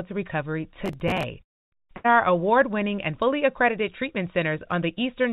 to recovery today. At our award winning and fully accredited treatment centers on the Eastern